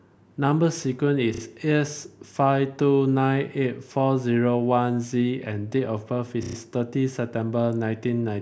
number sequence is S five two nine eight four zero one Z and date of birth is thirty September nineteen